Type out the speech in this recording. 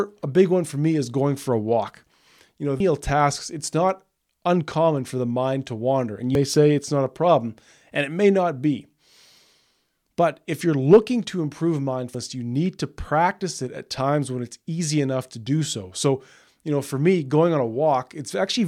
a big one for me is going for a walk. You know, menial tasks. It's not uncommon for the mind to wander, and may say it's not a problem, and it may not be. But if you're looking to improve mindfulness, you need to practice it at times when it's easy enough to do so. So you know, for me, going on a walk, it's actually